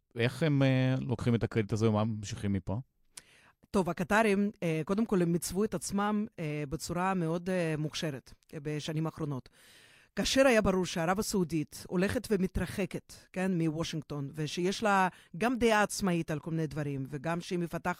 איך הם אה, לוקחים את הקרדיט הזה ומה ממשיכים מפה? טוב, הקטרים, אה, קודם כל, הם עיצבו את עצמם בצורה מאוד מוכשרת בשנים האחרונות. כאשר היה ברור שערב הסעודית הולכת ומתרחקת, כן, מוושינגטון, ושיש לה גם דעה עצמאית על כל מיני דברים, וגם שהיא מפתחת